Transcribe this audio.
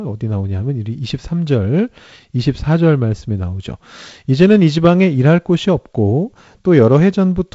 어디 나오냐 하면 23절, 24절 말씀에 나오죠. 이제는 이 지방에 일할 곳이 없고 또 여러 해 전부터